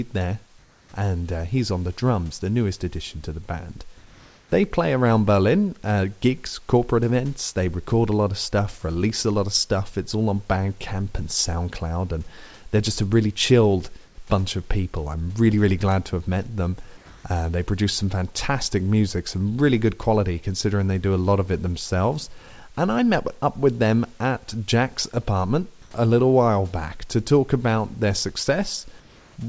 there. And uh, he's on the drums, the newest addition to the band. They play around Berlin, uh, gigs, corporate events. They record a lot of stuff, release a lot of stuff. It's all on Bandcamp and SoundCloud, and they're just a really chilled bunch of people. I'm really, really glad to have met them. Uh, they produce some fantastic music, some really good quality, considering they do a lot of it themselves. And I met up with them at Jack's apartment a little while back to talk about their success,